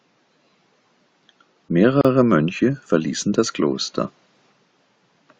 Mehrere Mönche verließen das Kloster.